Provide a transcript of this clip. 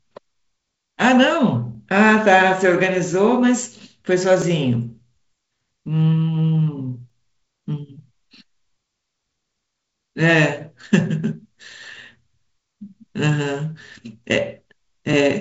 Ah, não! Ah, tá, você organizou, mas foi sozinho. Hum. É, é.